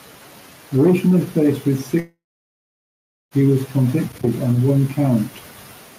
Originally faced with six he was convicted on one count.